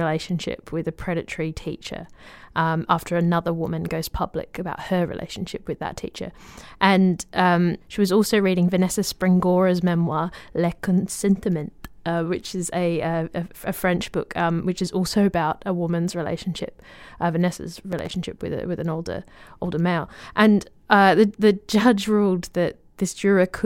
relationship with a predatory teacher um, after another woman goes public about her relationship with that teacher. And um, she was also reading Vanessa Springora's memoir, Le Consentement. Uh, which is a, a, a French book, um, which is also about a woman's relationship, uh, Vanessa's relationship with a, with an older older male. And uh, the the judge ruled that this juror could